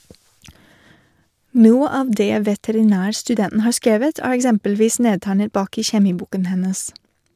Noe av det veterinærstudenten har skrevet, er eksempelvis nedtegnet bak i kjemiboken hennes.